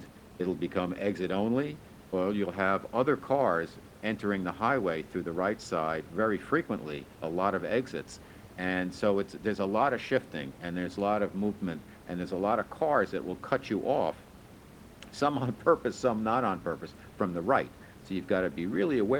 it'll become exit only or you'll have other cars entering the highway through the right side very frequently a lot of exits and so it's there's a lot of shifting and there's a lot of movement and there's a lot of cars that will cut you off some on purpose, some not on purpose, from the right. So you've got to be really aware.